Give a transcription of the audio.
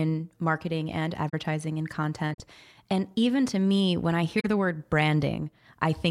in marketing and advertising and content. And even to me, when I hear the word branding, I think